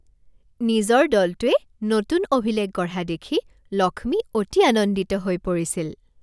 নিজৰ দলটোৱে নতুন অভিলেখ গঢ়া দেখি লক্ষ্মী অতি আনন্দিত হৈ পৰিছিল